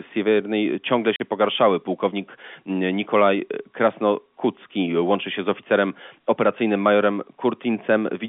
Siewiernej ciągle się pogarszały. Pułkownik y, Nikolaj Krasno Kucki łączy się z oficerem operacyjnym majorem Kurtincem.